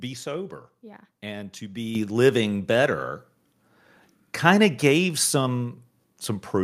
be sober, yeah. and to be living better, kind of gave some some